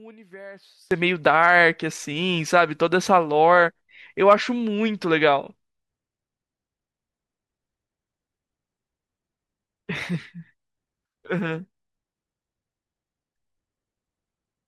universo ser meio dark, assim, sabe? Toda essa lore. Eu acho muito legal.